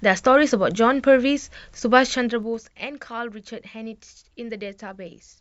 there are stories about John Purvis Subhas Chandra Bose and Karl Richard Hanitsch in the database